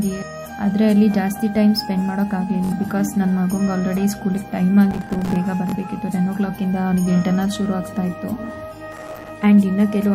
ಆದರೆ ಅಲ್ಲಿ ಜಾಸ್ತಿ ಟೈಮ್ ಸ್ಪೆಂಡ್ ಮಾಡೋಕ್ಕಾಗಲಿಲ್ಲ ಬಿಕಾಸ್ ನನ್ನ ಮಗಂಗೆ ಆಲ್ರೆಡಿ ಸ್ಕೂಲಿಗೆ ಟೈಮ್ ಆಗಿತ್ತು ಬೇಗ ಬರಬೇಕಿತ್ತು ಟೆನ್ ಓ ಕ್ಲಾಕಿಂದ ಅವನಿಗೆ ಇಂಟರ್ನಲ್ ಶುರು ಆಗ್ತಾ ಇತ್ತು ಆ್ಯಂಡ್ ಇನ್ನು ಕೆಲವು